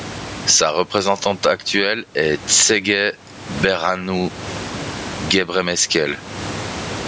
Sa représentante actuelle est Tsege Berhanou Gebremesqel.